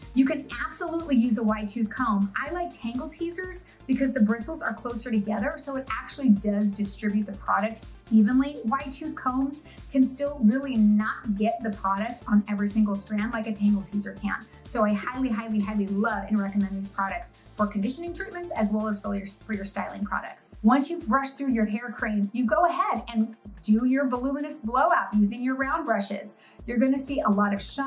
You can absolutely use a wide tooth comb. I like Tangle Teezers because the bristles are closer together so it actually does distribute the product evenly, wide tooth combs can still really not get the product on every single strand like a Tangle Teezer can. So I highly, highly, highly love and recommend these products for conditioning treatments as well as for your, for your styling products. Once you've brushed through your hair cream, you go ahead and do your voluminous blowout using your round brushes. You're gonna see a lot of shine